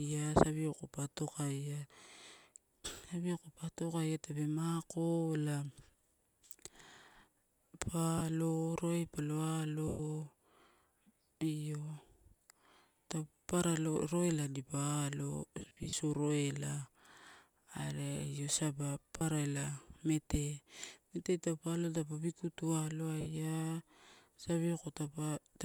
savioko pa atokaia, savioko pa atokaia. Tape makoi ela pa alo roe palo alo io taup papara roila dipa alo, pisu roila are io sabva papara ela mete. Mete taua aloaia taupa wikutia aloaia, savioko taupa,